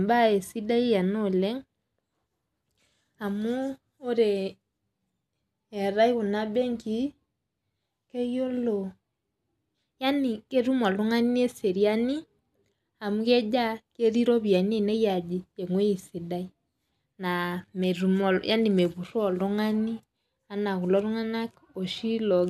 embae sidai ena oleng amu ore eetae kunabnenkii na ketum oltungani eseriani amu ketii ropiyani enye ewoi sidai na mepuroo oltungani ama kulo tunganak